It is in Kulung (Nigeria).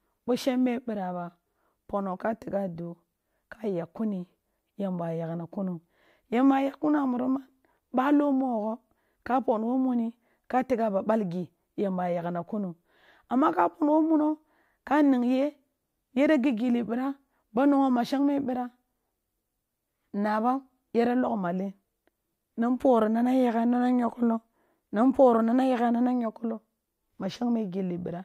bo shembe bira ba ka tigha do, ka yagh kuni yam bay a yakh nak uno, yamba yakh kunoa muri man, balo mogho ka pon wo muro ka ning ye yare gi gilli bira, ba nogho ba mushang me bira, na ban yara logh malen, na npori na nay agha na na yoghlo na npori na nay agha, nna na yoghlo bashing me gilli bira,